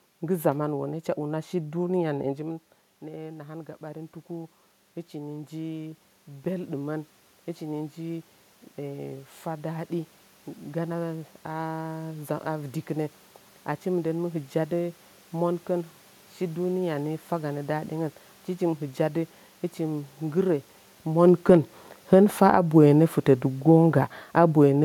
nggɨ zam anuwə nə hɨcha una shi nggi duniya nə’ə nji – nə’ə nahanga ɓarin, tuku hɨchi ni nji beddumən hɨchini nji za fa daɗi gana a vɨdikɨnə achi mɨndən mɨ hɨjaddɨ monkɨn shi duniya ni faganə dade ngən hɨchin hɨjaddɨ hɨchiin nggɨrə mankin, hɨn fa a boyenə fitə di gongga aboyenə